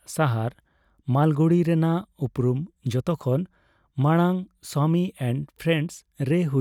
ᱥᱟᱦᱟᱨ ᱢᱟᱞᱜᱩᱲᱤ ᱨᱮᱱᱟᱜ ᱩᱯᱨᱩᱢ ᱡᱚᱛᱚᱠᱷᱚᱱ ᱢᱟᱲᱟᱝ 'ᱥᱣᱟᱢᱤ ᱮᱱᱰ ᱯᱨᱮᱱᱰᱥ' ᱨᱮ ᱦᱩᱭ